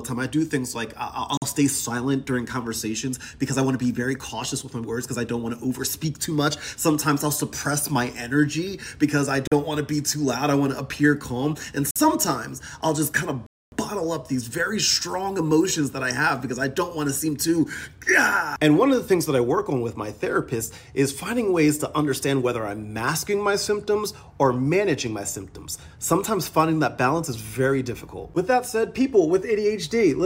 the time. I do things like I'll, I'll stay silent during conversations because I want to be very cautious with my words because I don't want to overspeak too much much. Sometimes I'll suppress my energy because I don't want to be too loud. I want to appear calm. And sometimes I'll just kind of bottle up these very strong emotions that I have because I don't want to seem too. Gah! And one of the things that I work on with my therapist is finding ways to understand whether I'm masking my symptoms or managing my symptoms. Sometimes finding that balance is very difficult. With that said, people with ADHD,